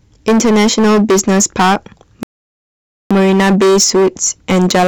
International Business Park Marina Bay Suites and Jalan